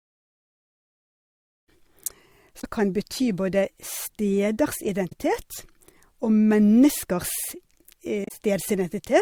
kan bety både steders identitet og menneskers stedsidentitet.